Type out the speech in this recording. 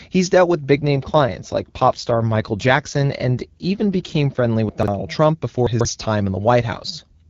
He's dealt with big name clients like pop star Michael Jackson and even became friendly with Donald Trump before his time in the White House.